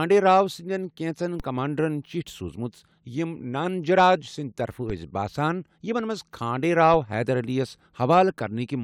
کھانڈے راو سٕنٛدٮ۪ن کینژن کمانڈرن چٹھۍ سوٗزمٕژ یم نانجراج سٕنٛدۍ طرفہٕ ٲس باسان یِمن منٛز کھانڈے راو حیدر علَیس حوالہٕ کرنٕکۍ